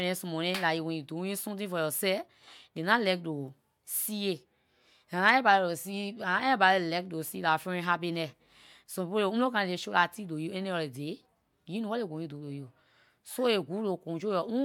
dem, some mor len when you doing something for yor seh, they nah like to see it. Dah nah everybody like to see- dah nah everybody like to see dah friend happiness. Some people will only come, they show their teeth to you, at the end of the day, you'n know what they going do to you. So aay good to control your own